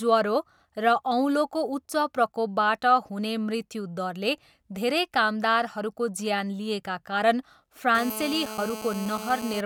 ज्वरो र औलोको उच्च प्रकोपबाट हुने मृत्युदरले धेरै कामदारहरूको ज्यान लिएका कारण फ्रान्सेलीहरूको नहर